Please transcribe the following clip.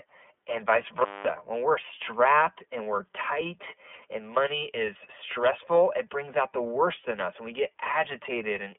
and vice versa. When we're strapped and we're tight and money is stressful, it brings out the worst in us. When we get agitated and